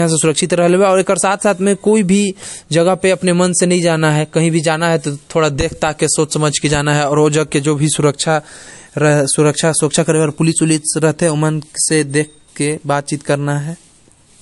सही नही हवे।